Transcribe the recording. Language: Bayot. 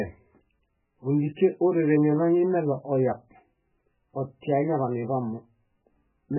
óndikeorere ñonañimeɭo oyab, otia añaḃaniḃamo. Me